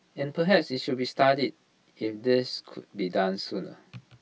but perhaps IT should be studied if this could be done sooner